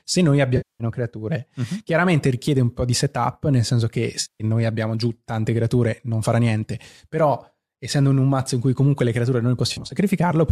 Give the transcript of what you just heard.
se noi abbiamo meno creature. Uh-huh. Chiaramente richiede un po' di setup, nel senso che noi abbiamo giù tante creature non farà niente, però essendo in un mazzo in cui comunque le creature noi possiamo sacrificarlo,